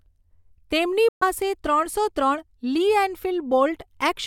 તેમની પાસે ત્રણસો ત્રણ લી એનફિલ્ડ બોલ્ટ એક્શન